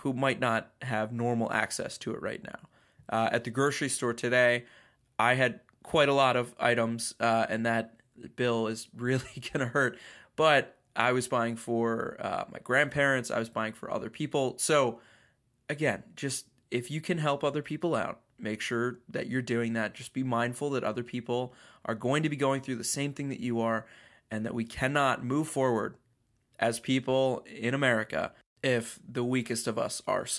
who might not have normal access to it right now. Uh, at the grocery store today, I had quite a lot of items, uh, and that bill is really going to hurt. But I was buying for uh, my grandparents, I was buying for other people. So, again, just if you can help other people out, make sure that you're doing that. Just be mindful that other people are going to be going through the same thing that you are and that we cannot move forward as people in America if the weakest of us are